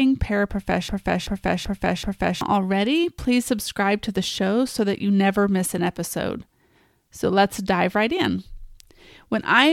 paraprofessionals. already, please subscribe to the show so that you never miss an episode. So let's dive right in. When I